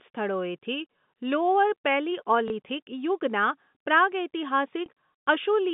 સ્થળોએથી lower palaeolithic યુગના પ્રાગૈતિહાસિક Acheulian